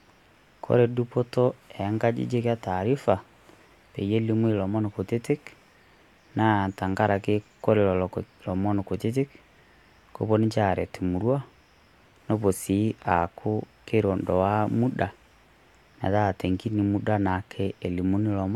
Kore dupoto eengajijik etaarifa peyie elimu eliimu ilomon kutitik naa tengaraki ore ilomon kutitik naa kepuo ninche aaret emurua nepuo sii aaku kero naa emuda naa tengini muda elimuni ilomon